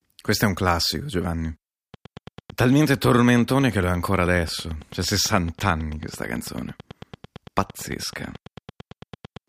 Questo è un classico, Giovanni. Talmente tormentone che lo è ancora adesso. C'è 60 anni questa canzone. Pazzesca.